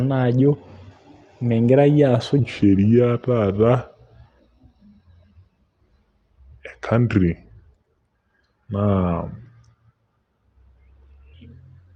naa ajo migira iyie asuj sheria taata e country naa